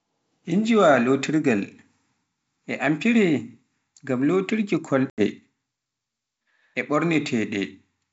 injiwa lotiirgal e amfire ngam lotirki kolte, e ɓorneteeɗe.